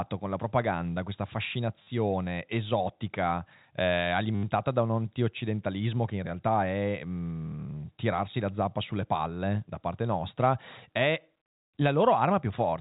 con la propaganda questa fascinazione esotica eh, alimentata da un antioccidentalismo che in realtà è mh, mm, tirarsi la zappa sulle palle da parte nostra, è la loro arma più forte,